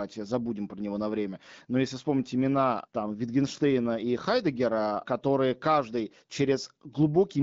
забудем про него на время, но если вспомнить имена там Витгенштейна и Хайдегера, которые каждый через глубокий